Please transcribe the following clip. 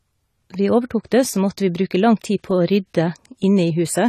vi overtok det så måtte vi bruke lang tid på å rydde inne i huset.